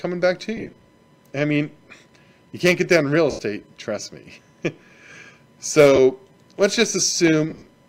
coming back to you I mean, you can't get that in real estate, trust me. so let's just assume